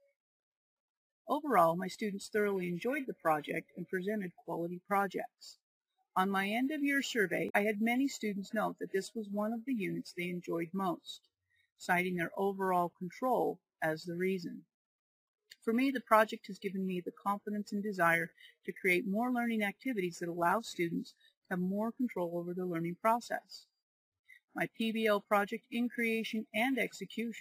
Overall, my students thoroughly enjoyed the project and presented quality projects. On my end-of-year survey, I had many students note that this was one of the units they enjoyed most, citing their overall control as the reason. For me, the project has given me the confidence and desire to create more learning activities that allow students to have more control over the learning process. My PBL project in creation and execution